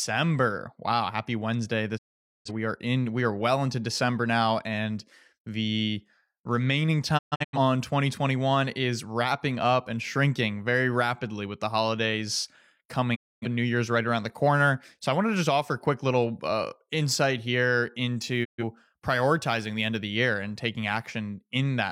December. Wow, happy Wednesday. This we are in we are well into December now and the remaining time on 2021 is wrapping up and shrinking very rapidly with the holidays coming and New Year's right around the corner. So I wanted to just offer a quick little uh, insight here into prioritizing the end of the year and taking action in that